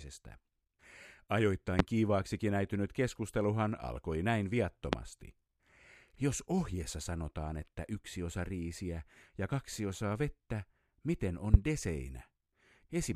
Ajoittain kiivaaksikin äitynyt keskusteluhan alkoi näin viattomasti. Jos ohjeessa sanotaan, että yksi osa riisiä ja kaksi osaa vettä, miten on deseinä?